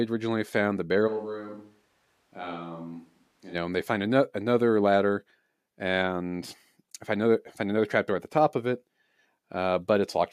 originally found, the barrel room. Um, you know, and they find an- another ladder and find another find another trapdoor at the top of it, uh, but it's locked